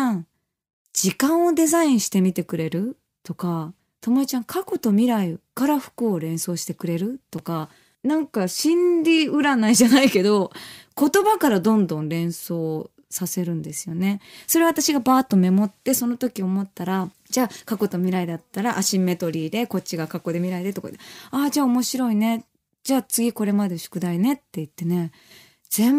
ゃん時間をデザインしてみてくれる?」とか「ともえちゃん過去と未来から服を連想してくれる?」とかなんか心理占いじゃないけど言葉からどんどん連想させるんですよね。それは私がバーッとメモってその時思ったらじゃあ過去と未来だったらアシンメトリーでこっちが過去で未来でとかでああじゃあ面白いねじゃあ次これまで宿題ねって言ってね全